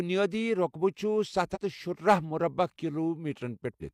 بُنیٲدی رۄقبہِ چُھ ستھَ ہتھ شُراہ مٗربعہٕ کِلومیٖٹرن پٮ۪ٹھ پۭھہلِتھ